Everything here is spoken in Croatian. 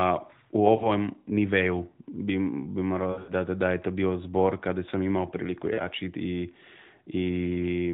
u ovom niveju bi, bi moralo da, da, da je to bio zbor kada sam imao priliku jačit. i, i